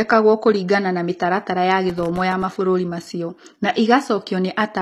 kũringana na mĩtaratara ya gĩthomo ya mabũrũri macio, na igacokio nĩ